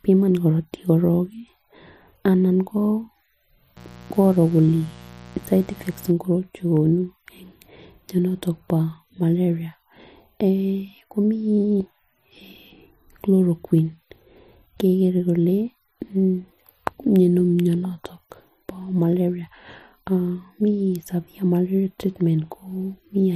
korotik korong anan koo koroo kole side effects komuche kouni en mianotok bo maleria eeh komii eeh chloroquine kekere kole miano mianoto bo maleria aah mi sub-maleria treatment koo vip